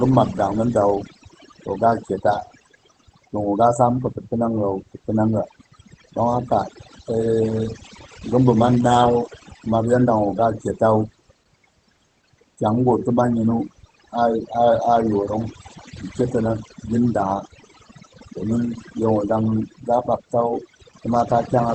gin map dang mi dawu, toh ga keta, kigu ga saam ko ti pina gawu ta pinungha. Don haka gin bi mang naak ghu map yanda gwu ga ketawu. Kyang gwu ti mang ginu a a yorong gi ketina gin dangha domin, yegu dang ga bapta wu, tima ta kyangha